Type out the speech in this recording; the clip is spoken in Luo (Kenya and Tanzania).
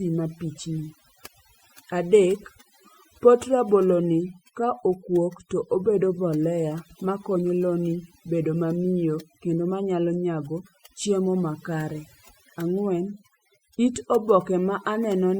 mapichni. Adek, pot rabolo ni ka okuok to obedo mbolea ma konyo loni bedo mamiyo kendo manyalo nyago chiemo ma kare. Ang'wen, it oboke ma aneno